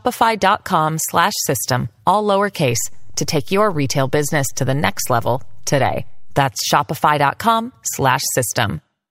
shopify.com/system all lowercase to take your retail business to the next level today. That's shopify.com/system.